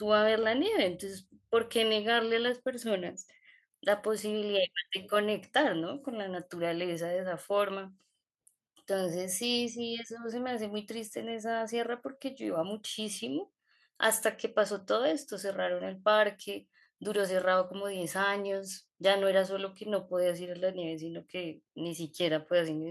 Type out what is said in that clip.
tú a ver la nieve. Entonces, ¿por qué negarle a las personas la posibilidad de conectar, ¿no? Con la naturaleza de esa forma? Entonces, sí, sí, eso se me hace muy triste en esa sierra porque yo iba muchísimo hasta que pasó todo esto, cerraron el parque, duró cerrado como 10 años, ya no era solo que no podías ir a la nieve, sino que ni siquiera podías